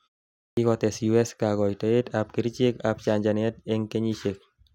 kikotes U.S kagoitoet ab kerichek ab chanchanet en kenyisiek